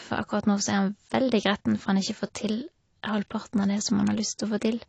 For akkurat nå så er han veldig gretten for han ikke får til halvparten av det som han har lyst å få til.